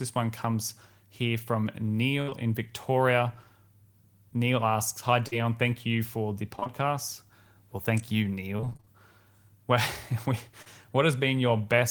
This one comes here from Neil in Victoria. Neil asks, Hi Dion, thank you for the podcast. Well, thank you, Neil. Well, what has been your best